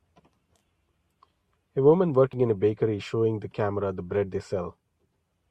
A woman working in a bakery is showing the camera the bread they sell.